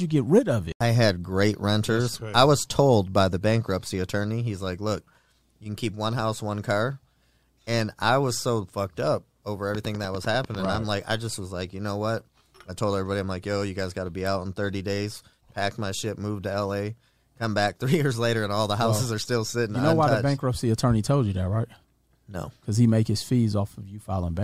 you get rid of it? I had great renters. I was told by the bankruptcy attorney, he's like, look, you can keep one house, one car. And I was so fucked up over everything that was happening. Right. I'm like, I just was like, you know what? I told everybody, I'm like, yo, you guys got to be out in 30 days. Pack my shit, move to LA, come back three years later, and all the houses well, are still sitting. You know untouched. why the bankruptcy attorney told you that, right? No, because he make his fees off of you filing